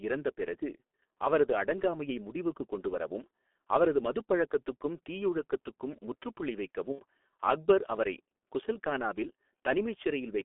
இறந்த பிறகு, அவரது அடங்காமையை முடிவுக்குக் கொண்டுவரவும், அவரது மதுபழக்கத்துக்கும் தீயொழுக்கத்துக்கும் முற்றுப்புள்ளி வைக்கவும், அக்பர் அவரை குசல்கானாவில் தனிமைச் சிறையில் வைக்க